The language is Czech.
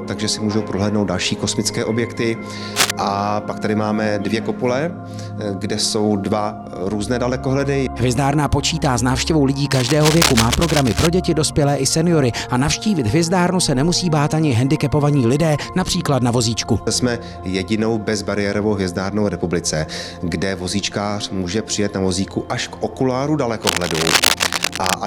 takže si můžou prohlédnout další kosmické objekty a pak tady máme dvě kopule, eh, kde jsou dva různé dalekohledy. Hvězdárna počítá s návštěvou lidí každého věku, má programy pro děti, dospělé i seniory a navštívit hvězdárnu se nemusí bát ani handicapovaní lidé, například na vozíčku. Jsme jedinou bezbariérovou hvězdárnou republice, kde vozíčkář může přijet na vozíku až k okuláru dalekohledu a ať